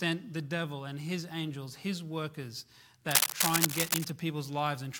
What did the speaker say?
extent, the devil and his angels, his workers that try and get into people's lives and